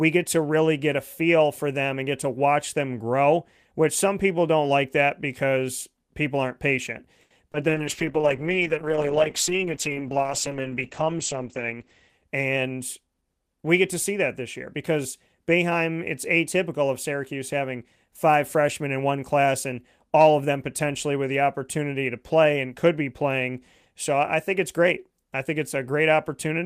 we get to really get a feel for them and get to watch them grow, which some people don't like that because people aren't patient. But then there's people like me that really like seeing a team blossom and become something. And we get to see that this year because Boeheim. it's atypical of Syracuse having five freshmen in one class and all of them potentially with the opportunity to play and could be playing. So I think it's great. I think it's a great opportunity.